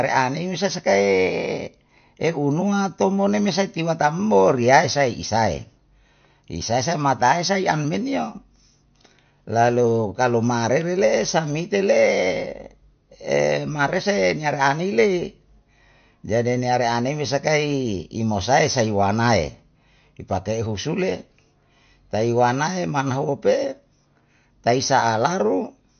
arei me sasakae e unuha tomono me sai kimmatammo riyae iase isae, isae sae matae sai anumen yo. Lalu kalu ma'areri le'e asrmite le'e maresa ye niya re anei le. jadi niya re anei me sakai i mau sae sae wanae. I patea husule tai wanae manahua pe, tai sa'alaru